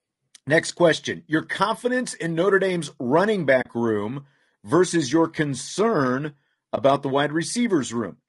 Next question Your confidence in Notre Dame's running back room versus your concern about the wide receivers room.